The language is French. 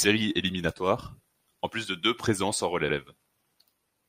séries éliminatoires en plus de deux présences en relève.